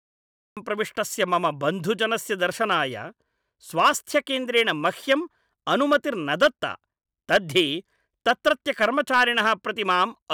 स्वास्थ्यकेन्द्रं प्रविष्टस्य मम बन्धुजनस्य दर्शनाय स्वास्थ्यकेन्द्रेण मह्यम् अनुमतिर्न दत्ता। तद्धि तत्रत्यकर्मचारिणः प्रति माम्